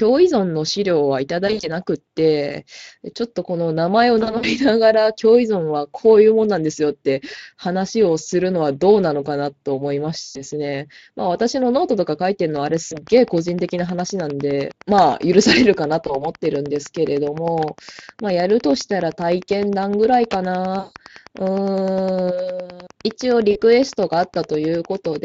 共依存の資料はいただいてなくって、ちょっとこの名前を名乗りながら共依存はこういうもんなんですよって話をするのはどうなのかなと思いましすね。まあ私のノートとか書いてるのはあれすげえ個人的な話なんで、まあ許さされるかなとってるんですけれども、まあ、やるとしたら体験談ぐらいかな。うーん。一応リクエストがあったということ